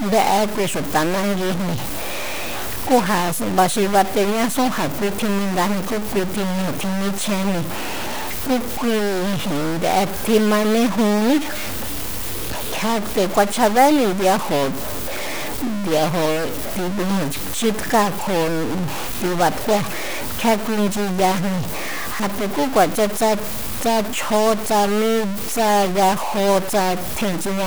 be'e xuta naguijni kú ja xi bateñasún ja kui tjimindajni ku kui tjinichjenjni ku kui ijin nde'e tjimanejuní kjia nde kuachjabéni ndiajo- ndiajo chitka kjo tiba tkue kjia kuinchyiyanjni ja tukú kuacha tsa chjo tsa mí tsa yajo tsa tjinchiñajande